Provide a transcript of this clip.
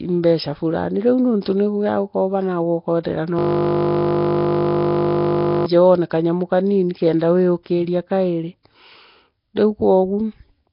imbeca noa guone kanyamu kanini kenda guiyukiiria kairi. Riu koogu